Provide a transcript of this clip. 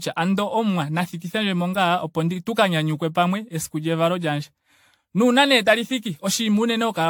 kutya omuwa na thikithendjemo ngaa opo tu ka nyanyukwe pamwe esiku lyevalo lyandje. Nuuna nee tali thiki. oshinima unene ho kala